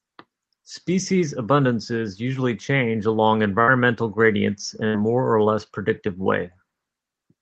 Species abundances usually change along environmental gradients in a more or less predictive way.